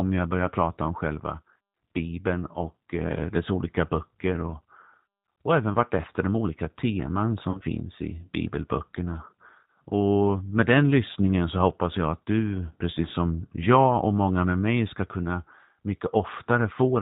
kommer jag börja prata om själva Bibeln och eh, dess olika böcker och, och även vart efter de olika teman som finns i bibelböckerna. Och med den lyssningen så hoppas jag att du, precis som jag och många med mig, ska kunna mycket oftare få